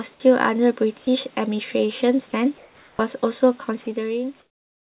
still under British administration then was also considering